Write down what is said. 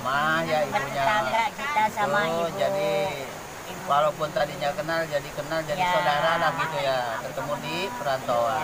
ramah ya ibunya kita sama oh, ibu jadi walaupun tadinya kenal jadi kenal jadi ya. saudara lah gitu ya ketemu di perantauan